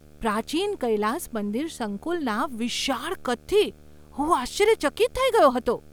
પ્રાચીન કૈલાસ મંદિર સંકુલના વિશાળ કદથી હું આશ્ચર્યચકિત થઈ ગયો હતો!